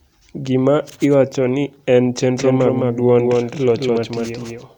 gima iwacho ni en chenro mag duond loch matiyo